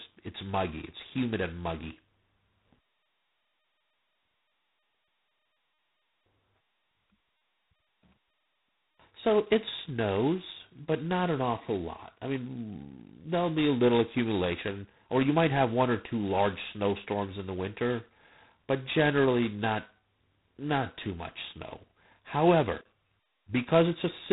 It's muggy, it's humid and muggy. So it snows, but not an awful lot. I mean, there'll be a little accumulation, or you might have one or two large snowstorms in the winter, but generally not not too much snow. However, because it's a